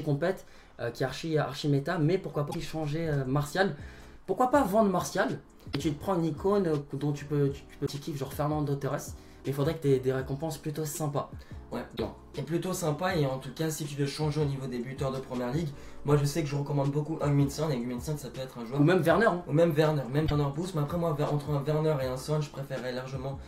euh, qui est archi archi méta mais pourquoi changer euh, Martial pourquoi pas vendre Martial et tu te prends une icône dont tu peux tu peux petit kiff genre Fernando Torres il faudrait que tu aies des récompenses plutôt sympas ouais. demain. Et, plutôt sympa, et en tout cas, si tu veux changer au niveau des buteurs de première ligue, moi je sais que je recommande beaucoup un Son, et Sun, ça peut être un joueur. Ou même Werner. Hein. Ou même Werner, même Werner Boost, mais après moi, entre un Werner et un Son, je préférerais largement,